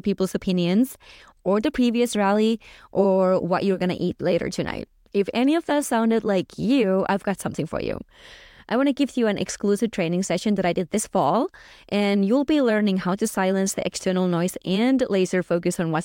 people's opinions, or the previous rally, or what you're going to eat later tonight. If any of that sounded like you, I've got something for you. I want to give you an exclusive training session that I did this fall, and you'll be learning how to silence the external noise and laser focus on what's